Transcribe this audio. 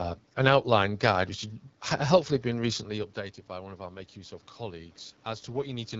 an outline guide, which has hopefully been recently updated by one of our Make Use of colleagues, as to what you need to